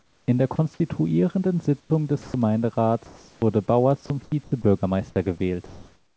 In der konstituierenden Sitzung des Gemeinderats wurde Bauer zum Vizebürgermeister gewählt.